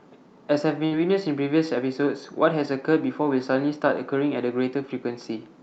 as have been witnessed in previous episodes what has occurred before will suddenly start occurring at A greater frequency